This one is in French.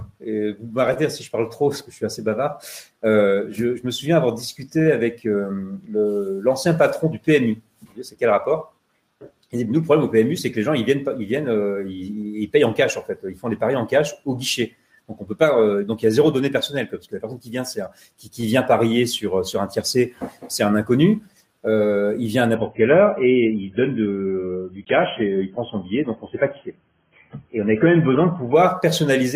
et vous m'arrêtez si je parle trop parce que je suis assez bavard, euh, je, me souviens avoir discuté avec euh, l'ancien patron du PMI. C'est quel rapport nous, le problème au PMU, c'est que les gens, ils viennent, ils, viennent euh, ils, payent en cash, en fait. Ils font des paris en cash au guichet. Donc, on peut pas, euh, donc il y a zéro donnée personnelle, parce que la personne qui vient, qui, qui, vient parier sur, euh, sur un tiercé, c'est un inconnu. il vient à n'importe quelle heure et il donne de, du cash et il prend son billet, donc on ne sait pas qui c'est. Et on a quand même besoin de pouvoir personnaliser